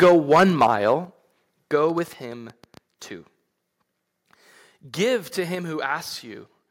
go one mile, go with him two. Give to him who asks you,